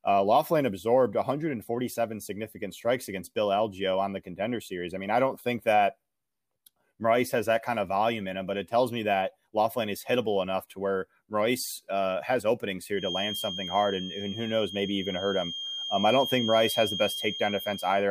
Uh, Loughnane absorbed 147 significant strikes against Bill Algeo on the contender series. I mean, I don't think that Royce has that kind of volume in him, but it tells me that Loughnane is hittable enough to where Royce uh, has openings here to land something hard and, and who knows, maybe even hurt him. Um, I don't think Rice has the best takedown defense either.